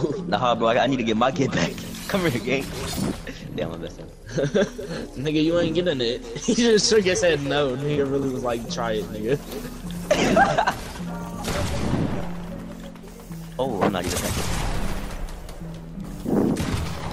Nah, bro, I, I need to get my get back. Come here, gang. Damn, I'm missing. nigga, you ain't getting it. he just shook his head no. Nigga really was like, try it, nigga. oh, I'm not even